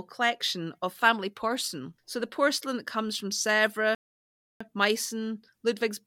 collection of family porcelain. So the porcelain that comes from Sevres, Meissen, Ludwigsburg,